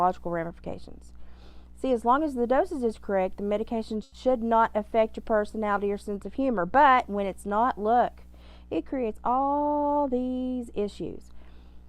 neurological ramifications. See, as long as the dosage is correct, the medication should not affect your personality or sense of humor. But when it's not, look, it creates all these issues.